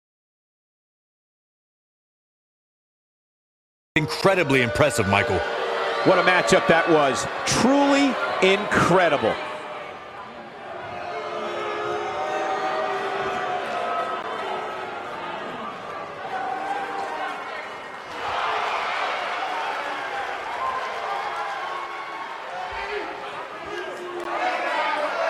tonight. incredibly impressive, Michael. What a matchup that was. Truly incredible.